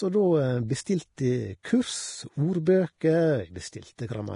da bestilte jeg kurs, ordbøker, jeg bestilte